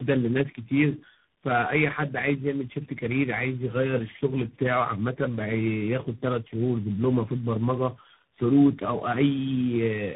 لناس كتير فاي حد عايز يعمل شيفت كارير عايز يغير الشغل بتاعه عامه بقى ياخد ثلاث شهور دبلومه في البرمجه في روت او اي